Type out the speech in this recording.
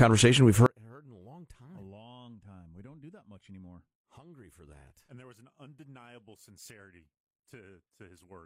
conversation we've heard, heard in a long time. A long time. We don't do that much anymore. Hungry for that. And there was an undeniable sincerity to to his